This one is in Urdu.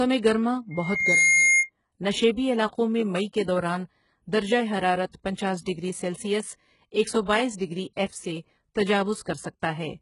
گرما بہت گرم ہے، نشیبی علاقوں میں مئی کے دوران درجہ حرارت پنچاس ڈگری سیلسیلئس ایک سوبایس ڈگری ایف سے تجاوز کر سکتا ہے،